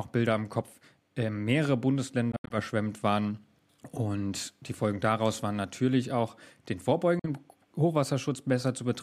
noch Bilder im Kopf, ähm, mehrere Bundesländer überschwemmt waren und die Folgen daraus waren natürlich auch, den vorbeugenden Hochwasserschutz besser zu